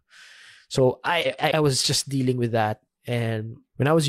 So I I, I was just dealing with that. And when I was